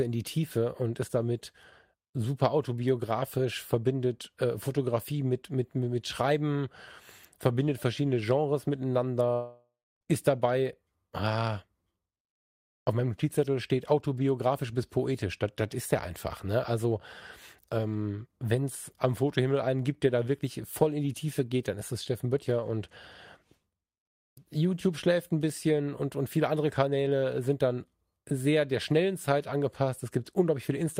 in die Tiefe und ist damit super autobiografisch, verbindet äh, Fotografie mit, mit, mit, Schreiben, verbindet verschiedene Genres miteinander, ist dabei, ah, auf meinem Notizzettel steht autobiografisch bis poetisch. Das, das ist er einfach. Ne? Also, ähm, wenn es am Fotohimmel einen gibt, der da wirklich voll in die Tiefe geht, dann ist es Steffen Böttcher und YouTube schläft ein bisschen und, und viele andere Kanäle sind dann sehr der schnellen Zeit angepasst. Es gibt unglaublich viele